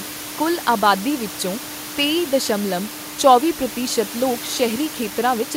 ਕੁੱਲ ਅਬਾਦੀ ਵਿੱਚੋਂ ਤੇਈ ਦਸ਼ਮਲਵ ਚੌਂਵੀ ਪ੍ਰਤੀਸ਼ਤ ਲੋਕ ਸ਼ਹਿਰੀ ਖੇਤਰਾਂ ਵਿੱਚ